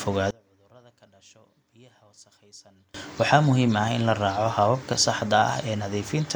fogaado cudurrada ka dhasha biyaha wasakhaysan, waxaa muhiim ah in la raaco hababka saxda ah ee nadiifinta